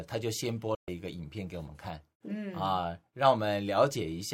他就先播一个影片给我们看，嗯啊，让我们了解一